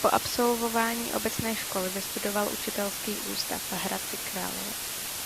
Po absolvování obecné školy vystudoval učitelský ústav v Hradci Králové.